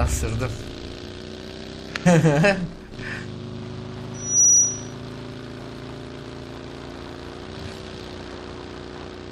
sırdım.